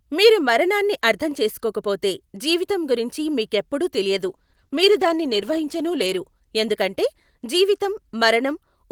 మీరు మరణాన్ని అర్థం చేసుకోకపొతే జీవితం గురించి మీకెప్పుడూ తెలియదు, మీరు దాన్ని నిర్వహించనూ లేరు ఎందుకంటే జీవితం మరణం